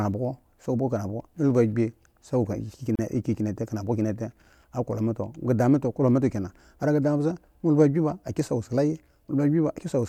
kana buga mi lab agbi mi so kana bugo keda m he to aklo keda mbze ankye so saye lab agbi ba akye so wo